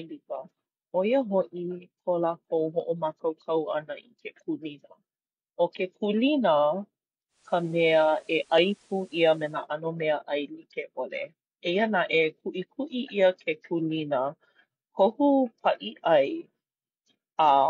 ʻApelika ʻo ia hoʻi ko lākou hoʻomākaukau ʻana i ke kūlina. ʻO ke kūlina ka mea e ʻai pū ʻia me nā ʻano meaʻai like ʻole. Eia naʻe, kuʻikuʻi ʻia ke kūlina kohu paʻiʻai a